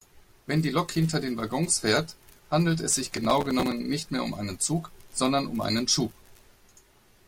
Wenn die Lok hinter den Waggons fährt, handelt es sich genau genommen nicht mehr um einen Zug sondern um einen Schub.